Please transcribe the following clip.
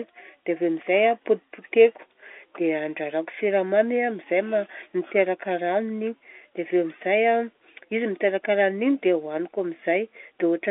dia avy eo amizay potipoteko dia andrarahako siramamy amizay miteraka ranony igny dia avy eo amizay a, izy miteraka ranon'igny dia ohaniko amizay dia ohatra